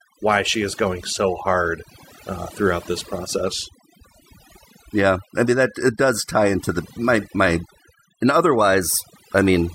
why she is going so hard uh, throughout this process. Yeah, I mean that it does tie into the my my, and otherwise, I mean,